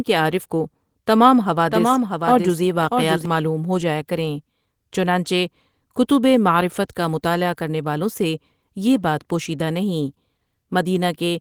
کہ عارف کو تمام حوادث اور جزی واقعات معلوم ہو جایا کریں چنانچہ کتب معرفت کا مطالعہ کرنے والوں سے یہ بات پوشیدہ نہیں مدینہ کے